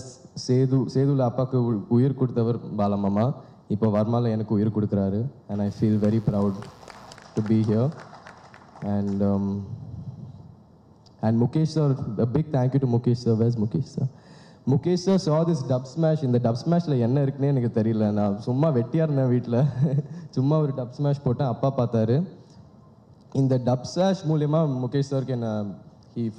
சேது சேதுவில் அப்பாவுக்கு உயிர் கொடுத்தவர் பாலமாமா இப்போ வர்மாவில் எனக்கு உயிர் கொடுக்குறாரு and I feel very proud to be here and and Mukesh sir big thank you to Mukesh sir Yves Mukesh sir Mukesh sir சா திஸ் டப் ஸ்மேஷ் இந்த டப் ஸ்மேஷில் என்ன இருக்குன்னு எனக்கு தெரியல நான் சும்மா வெட்டியாக இருந்தேன் வீட்டில் சும்மா ஒரு டப் ஸ்மேஷ் போட்டேன் அப்பா பார்த்தாரு இந்த டப் ஸ்மேஷ் மூலயமா முகேஷ் சாருக்கு என்ன ஹீ